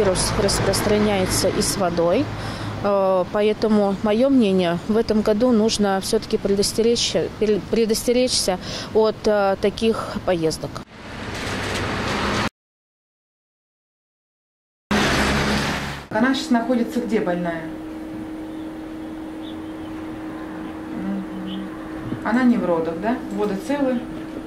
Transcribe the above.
вирус распространяется и с водой. А, поэтому, мое мнение, в этом году нужно все-таки предостеречься, предостеречься от таких поездок. Она а сейчас находится где больная? Она не в родах, да? Воды целы,